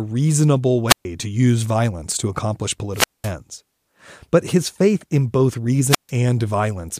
reasonable way to use violence to accomplish political ends. But his faith in both reason and violence